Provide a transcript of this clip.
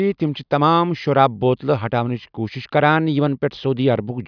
تِم چھِ تمام شراب بوتلہٕ ہٹاونٕچ کوشِش کران یِمَن پیٹھ سعودی عربُک